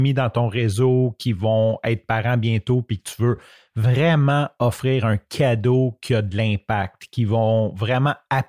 dans ton réseau qui vont être parents bientôt puis que tu veux vraiment offrir un cadeau qui a de l'impact, qui vont vraiment